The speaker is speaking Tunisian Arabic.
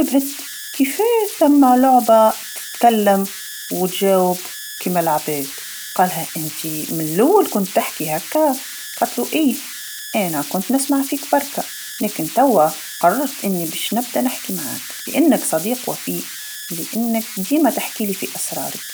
بهت، كيفاه ثما لعبه تتكلم وتجاوب كيما العباد، قالها أنتي من اللول كنت تحكي هاكا، قالتلو إيه، أنا كنت نسمع فيك بركا، لكن توا قررت أني باش نبدا نحكي معاك، لأنك صديق وفي ولأنك ديما تحكيلي في أسرارك،